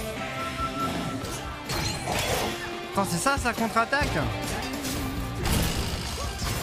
Attends, c'est ça sa contre-attaque